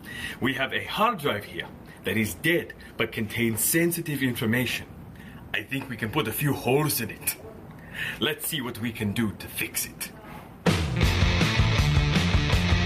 We have a hard drive here that is dead but contains sensitive information. I think we can put a few holes in it. Let's see what we can do to fix it.